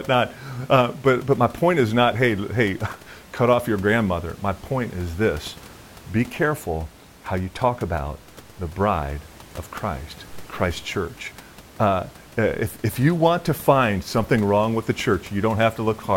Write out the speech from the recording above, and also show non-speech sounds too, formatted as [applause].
whatnot. Uh, but, but my point is not, hey, hey, [laughs] cut off your grandmother. My point is this. Be careful how you talk about the bride of Christ, Christ church. Uh, uh, if, if you want to find something wrong with the church, you don't have to look hard.